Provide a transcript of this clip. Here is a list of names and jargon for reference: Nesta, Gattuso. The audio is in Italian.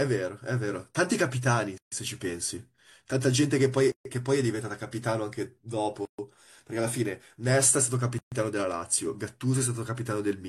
vero, è vero. Tanti capitani, se ci pensi. Tanta gente che poi, che poi è diventata capitano anche dopo. Perché alla fine Nesta è stato capitano della Lazio, Gattuso è stato capitano del